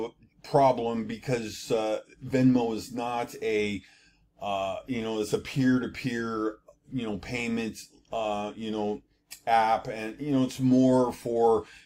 a problem because uh, Venmo is not a, uh, you know, it's a peer-to-peer, you know, payments, uh, you know, app. And, you know, it's more for